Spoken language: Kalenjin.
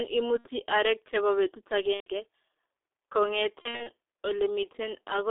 imuti areek chebo betut agenge kongeten ole miten agoi